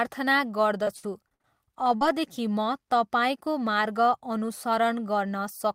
प्रार्थना गर्दछु, अबदेखि म तपाईँको मार्ग अनुसरण गर्न